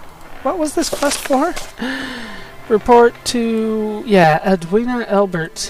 what was this quest for? Report to yeah, Edwinna Elbert